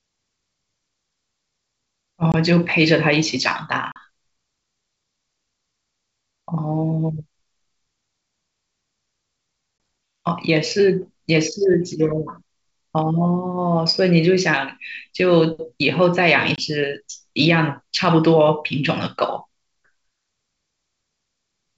然后就陪着他一起长大。哦哦，也是也是吉娃娃。哦，所以你就想就以后再养一只一样差不多品种的狗。